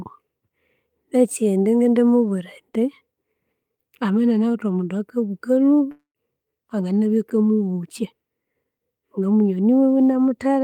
Echindi ingindimubwira indi amabya inanawithe omundu oyukabukha lhuba anganabya akamubucha nga munywani ghuwe inamuterera